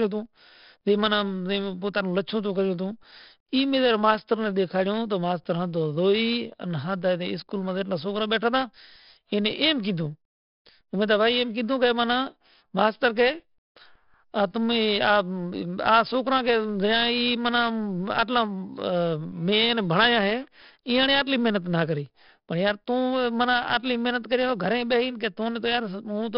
ھتو تے منم منے پوتا نوں لچھوں تو کریو ھتو ای مار ماستر نے دیکھاڑیوں تو ماستر ھتو زوئی انے ھتا تے اسکول ما ایٹلا سوکرا بیٹھا تھا اینے ایم گھیدوں ودا وائی ایم گھیدوں کے من ماستر کہہ آتمے آ سوکرا کہہ دھائی منم آٹلام بہہ بھنڑایا ھے ایوڑے آٹلی محنت نا کری پر یار تو منا آٹلی محنت کریو گھرے بیہن کے تو نے تو یار موں